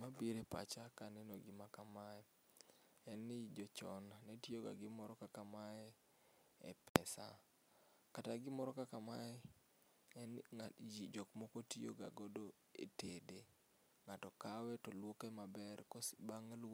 biro e pacha kaeno gima kamae en ni jochon ne tiyo ga gi gimoro kaka mae e pesa kata gimoro kaka mae en ni jomoko tiyo ga godo e tede, ng'ato kawe to luoke maber to bang'